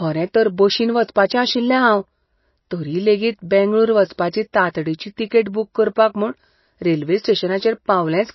खरें तर बशीन वचपाचें आशिल्लें हांव. तरी लेगीत बेंगळूर वचपाची तांतडीची तिकेट बूक करपाक म्हूण रेल्वे स्टेशनाचेर पावलेंच